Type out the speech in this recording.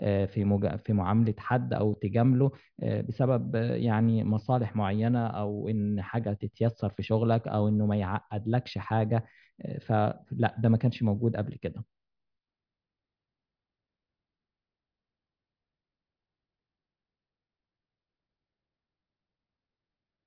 آه، في مجا- في معامله حد او تجامله آه، بسبب آه، يعني مصالح معينه او ان حاجه تتيسر في شغلك او انه ما يعقدلكش حاجه آه، فلا ده ما كانش موجود قبل كده